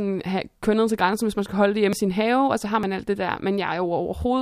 sådan have kønnet til grænsen, hvis man skal holde det hjemme sin have, og så har man alt det der. Men jeg er jo overhovedet